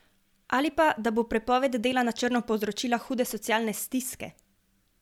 Ali pa, da bo prepoved dela na črno povzročila hude socialne stiske?